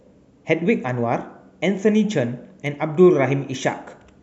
Hedwig Anuar Anthony Chen and Abdul Rahim Ishak